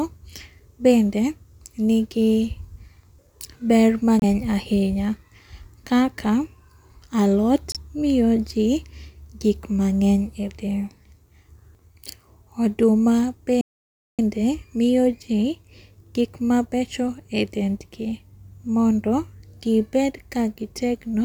bende nigi ber mang'eny ahinya, kaka alot miyo jii gik mang'eny e del. Oduma bende miyo jii gikma becho e dendgi mondo gibed ka gitegno,